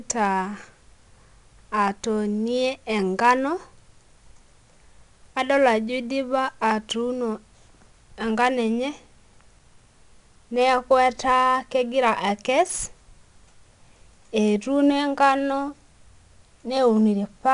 atonie enkano adol ajo idipa atuuno enkano enye neaku etaa kegira akes etuuno enkano neun